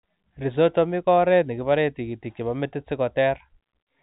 Rhizotomi koo oreet nekiparee tigitik chepoo metit sikoteer